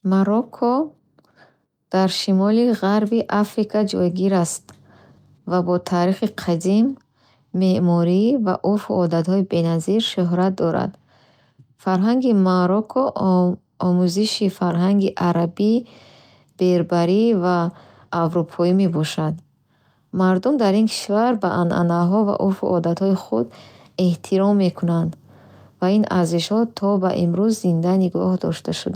Марокко дар шимоли ғарбии Африка ҷойгир аст ва бо таърихи қадим, меъморӣ ва урфу одатҳои беназир шӯҳрат дорад. Фарҳанги Марокко оме омезиши фарҳанги арабӣ, берберӣ ва аврупоӣ мебошад. Мардум дар ин кишвар ба анъанаҳо ва урфу одатҳои худ эҳтиром мекунанд ва ин арзишҳо то ба имрӯз зинда нигоҳ дошта